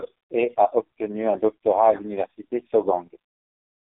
et a obtenu un doctorat à l'université Sogang.